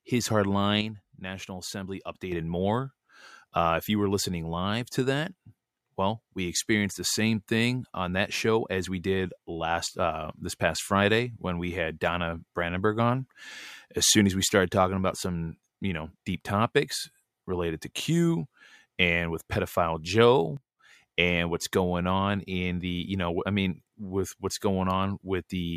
His Hard Line, National Assembly update, and more, uh, if you were listening live to that, well, we experienced the same thing on that show as we did last uh, this past Friday when we had Donna Brandenburg on. As soon as we started talking about some, you know, deep topics related to Q, and with pedophile Joe and what's going on in the you know I mean with what's going on with the